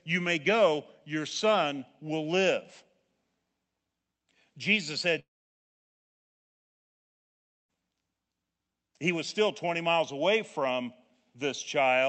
You may go, your son will live. Jesus had He was still 20 miles away from this child,